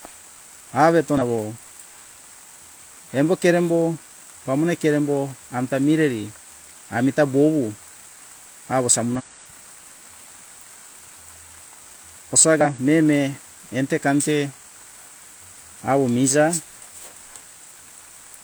aweto nawo embo kerembo pamone kerembo amta mireri amita bowu awo samuna osaga meme ante kante awo miza